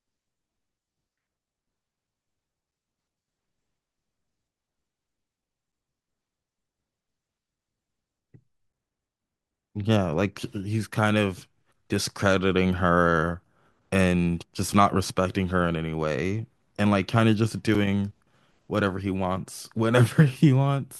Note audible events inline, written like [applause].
Yeah, like he's kind of discrediting her and just not respecting her in any way and like kind of just doing whatever he wants whenever [laughs] he wants.